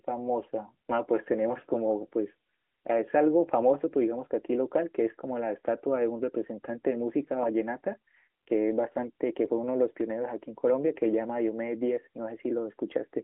famosa? Ah, pues tenemos como, pues, eh, es algo famoso, pues digamos que aquí local, que es como la estatua de un representante de música vallenata, que es bastante, que fue uno de los pioneros aquí en Colombia, que se llama Diomedes Díaz. No sé si lo escuchaste